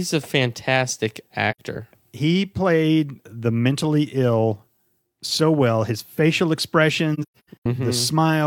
a fantastic actor. He played the mentally ill so well. His facial expressions, mm-hmm. the smiles,